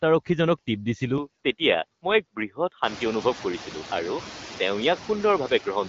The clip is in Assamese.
নিৰাপত্তাৰক্ষীজনক টিপ দিছিলো তেতিয়া মই এক বৃহৎ শান্তি অনুভৱ কৰিছিলো, আৰু তেওঁ ইয়াক সুন্দৰভাৱে গ্ৰহণ